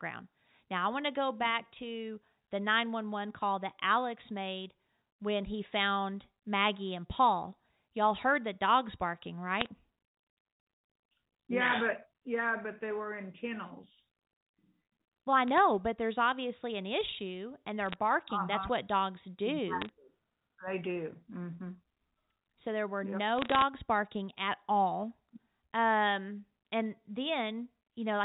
background. Now I want to go back to the 911 call that Alex made when he found Maggie and Paul. Y'all heard the dogs barking, right? Yeah, no. but yeah, but they were in kennels. Well, I know, but there's obviously an issue and they're barking. Uh-huh. That's what dogs do. Exactly. They do. Mm-hmm. So there were yep. no dogs barking at all. Um, and then, you know,